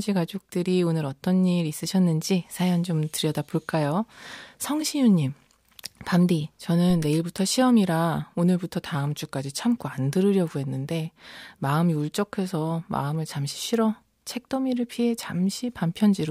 가족들이 오늘 어떤 일 있으셨는지 사연 좀 들여다볼까요? 성시윤님 반디 저는 내일부터 시험이라 오늘부터 다음 주까지 참고 안 들으려고 했는데 마음이 울적해서 마음을 잠시 쉬러 책더미를 피해 잠시 반편지로